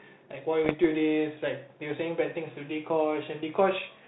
like why you do this like they were saying bad things to Dee-Kosh and Dee-Kosh